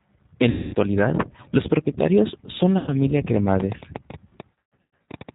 En actualidad los propietarios son la familia Cremades.